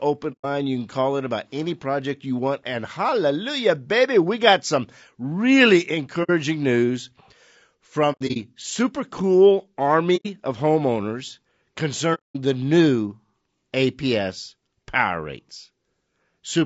open line. You can call in about any project you want. And hallelujah, baby, we got some really encouraging news from the super cool army of homeowners concerning the new APS power rates. Super